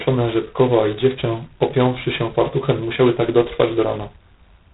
"Zmęczone Rzepkowa i dziewczę, opiąwszy się fartuchem, musiały tak dotrwać do rana."